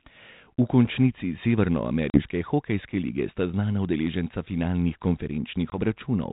V končnici severnoameriške hokejske lige sta znana udeleženca finalnih konferenčnih obračunov.